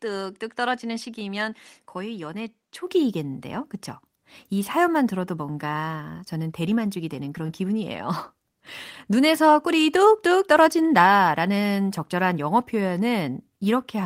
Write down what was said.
뚝뚝 떨어지는 시기면 거의 연애 초기이겠는데요. 그쵸? 이 사연만 들어도 뭔가 저는 대리만족이 되는 그런 기분이에요. 눈에서 꿀이 뚝뚝 떨어진다 라는 적절한 영어 표현은 이렇게